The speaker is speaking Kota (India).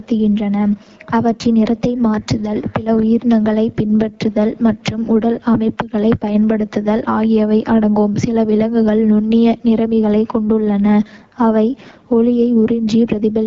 பயன்படுத்துகின்றன, அவற்றின் நிறத்தை மாற்றுதல், பிற உயிரினங்களைப் பின்பற்றுதல் மற்றும் உடல் அமைப்புகளைப் பயன்படுத்துதல் ஆகியவை அடங்கும். சில விலங்குகள் நுண்ணிய நிறமிகளைக் கொண்டுள்ளன, அவை ஒளியை உறிஞ்சி